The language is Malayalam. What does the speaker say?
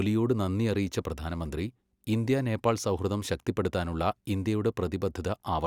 ഒലിയോടു നന്ദി അറിയിച്ച പ്രധാനമന്ത്രി, ഇന്ത്യ നേപ്പാൾ സൗഹൃദം ശക്തിപ്പെടുത്താനുള്ള ഇന്ത്യയുടെ പ്രതിബദ്ധത